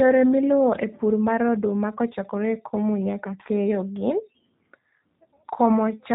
Yore miluwo e pur mar oduma kochakore e komo nyaka keyo gin: komo